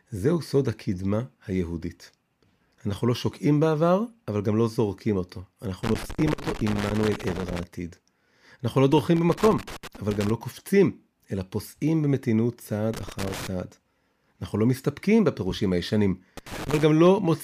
זהו סוד הקדמה היהודית. אנחנו לא שוקעים בעבר, אבל גם לא זורקים אותו. אנחנו נושאים אותו עמנו אל עבר העתיד. אנחנו לא דורכים במקום, אבל גם לא קופצים. אלא פוסעים במתינות צעד אחר צעד. אנחנו לא מסתפקים בפירושים הישנים, אבל גם לא מוציאים